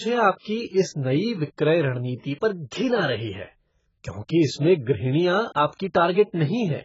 आपकी इस नई विक्रय रणनीति पर घिन आ रही है क्योंकि इसमें गृहणियाँ आपकी टार्गेट नहीं हैं।